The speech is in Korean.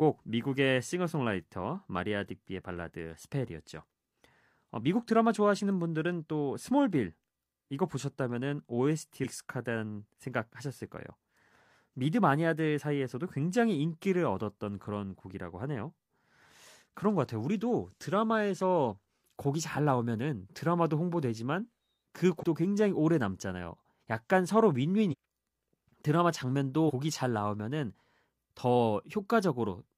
곡 미국의 싱어송라이터 마리아 딕비의 발라드 스펠이었죠. 어, 미국 드라마 좋아하시는 분들은 또 스몰빌 이거 보셨다면은 OST로 익숙하다는 생각하셨을 거예요. 미드 마니아들 사이에서도 굉장히 인기를 얻었던 그런 곡이라고 하네요. 그런 것 같아요. 우리도 드라마에서 곡이 잘 나오면은 드라마도 홍보되지만 그 곡도 굉장히 오래 남잖아요. 약간 서로 윈윈인 드라마 장면도 곡이 잘 나오면은 더 효과적으로